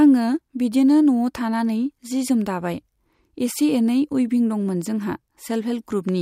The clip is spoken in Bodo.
आङो बिदिनो न'आव थानानै जि जोम दाबाय। एसे एनै उइभिं दंमोन जोंहा सेल्फ हेल्प ग्रुपनि।